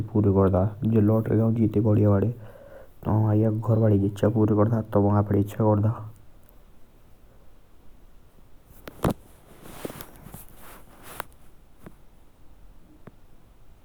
वाड़ी के इच्छा पूरे करदा।